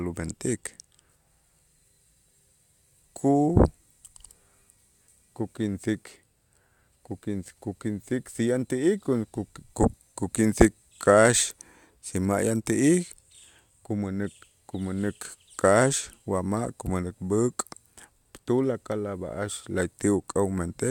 umentik ku- kukinsik kukin kukinsik si yanti'ij ku- ku- ku- kukinsik kax si ma'an ti'ij, kumänäk kumänäk kax wa ma' kumänäk b'äk', tulakal a' b'a'ax la'ayti' uka'aj umentej